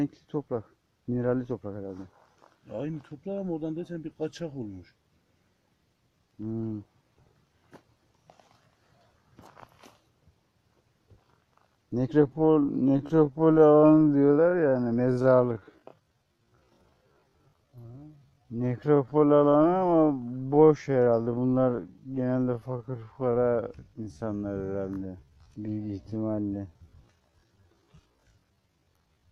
renkli toprak. Mineralli toprak herhalde. Aynı toprak ama oradan desen bir kaçak olmuş. Hmm. Nekropol, nekropol alanı diyorlar yani mezarlık. Nekropol alanı ama boş herhalde. Bunlar genelde fakir fukara insanlar herhalde. Büyük ihtimalle.